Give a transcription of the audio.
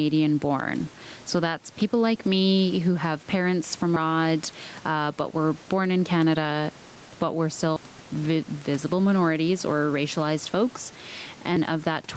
Canadian born. So that's people like me who have parents from abroad, uh, but were born in Canada, but were still vi- visible minorities or racialized folks. And then of that